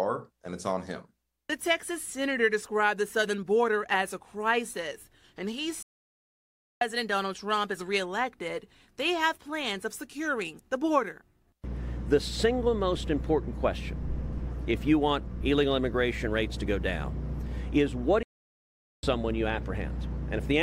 far, and it's on him. The Texas senator described the southern border as a crisis, and he President Donald Trump is reelected, they have plans of securing the border. The single most important question if you want illegal immigration rates to go down, is what do someone you apprehend? And if the